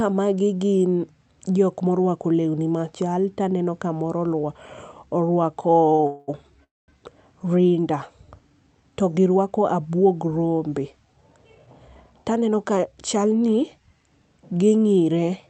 ka magi gin jok ma orwako lewni ma chal to aneno ka moro orwako rinda to gi rwako abuog rombe to aneno ka chal ni gi ng'ire